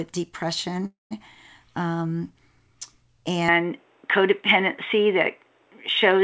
with depression um, and codependency that shows itself